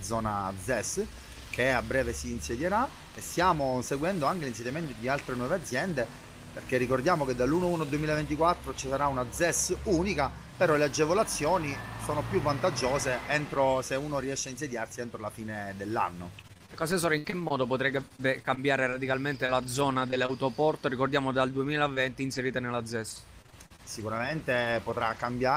zona ZES che a breve si insedierà e stiamo seguendo anche l'insediamento di altre nuove aziende perché ricordiamo che dall'1-1 2024 ci sarà una ZES unica, però le agevolazioni sono più vantaggiose entro, se uno riesce a insediarsi entro la fine dell'anno. Ecco in che modo potrebbe cambiare radicalmente la zona dell'autoporto, ricordiamo dal 2020 inserita nella ZES? Sicuramente potrà cambiare